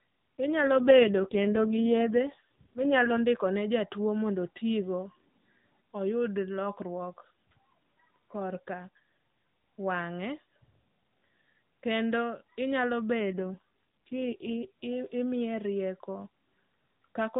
Inyalo bedo kendo gi yethe minyalo ndiko ne jatuwo mondo otigo, oyud lokruok korka wang'e. Kendo inyalo bedo kimiye rieko kaka